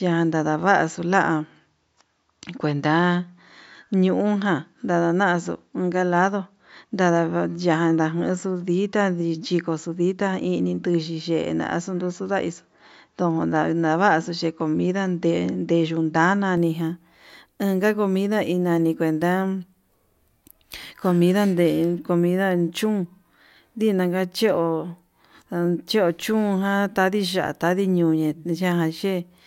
yanda lavaxu la'a kuenta ñujan ndananaxu unka lado yandaxu ndita lichikuxu, dita ini nuni yena'a naxuu n ixu ndonda navaxuu ye'e comida ndande ndeyundana nigan inka como ni nani, kuenta comida deen comida chún ndinanga chó acho chun gan atadi ya'á tandi ñuñe ya'á yee.